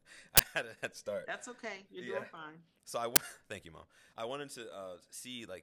I had a head start. That's okay. You're yeah. doing fine. So I thank you, mom. I wanted to uh, see like